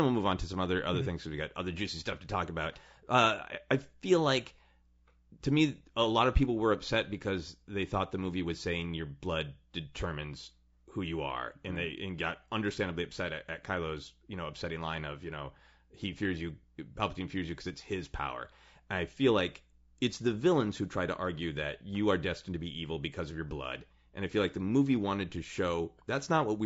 move on to some other other mm-hmm. things because we got other juicy stuff to talk about. Uh, I, I feel like to me, a lot of people were upset because they thought the movie was saying your blood determines who you are, and they and got understandably upset at, at Kylo's you know upsetting line of you know he fears you, Palpatine fears you because it's his power. And I feel like it's the villains who try to argue that you are destined to be evil because of your blood, and I feel like the movie wanted to show that's not what we're